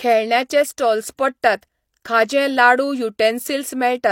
खेळण्याचे stalls पडटात, खाजें लाडू युटेन्सील्स मेळटात.